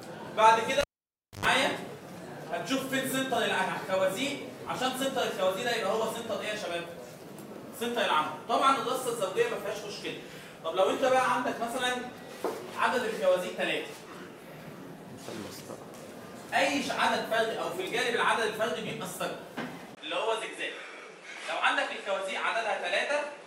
بعد كده معايا هتشوف فين سنتر الخوازيق عشان سنتر الخوازيق ده يبقى هو سنتر ايه يا شباب؟ سنتر العمل، طبعا الرصه الزوجيه ما فيهاش مشكله طب لو انت بقى عندك مثلا عدد الخوازيق ثلاثه اي عدد فردي او في الجانب العدد الفردي بيبقى السجن اللي هو زجزاج لو عندك الخوازيق عددها ثلاثه